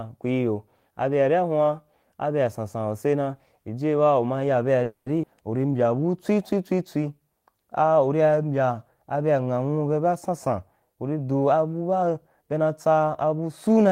kuiyo a bearihuan i bea sansan sosa na jijiyeba uma ya beari uri mbyabu tswi tswi tswi tswi, a uria mbya bea nghanghu be baa sansan uri du ebu baa be na tsa abu suu na